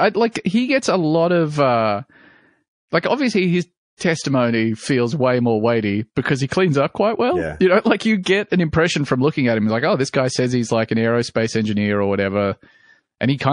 I like he gets a lot of uh like obviously his testimony feels way more weighty because he cleans up quite well. Yeah. You know, like you get an impression from looking at him like, oh, this guy says he's like an aerospace engineer or whatever, and he kind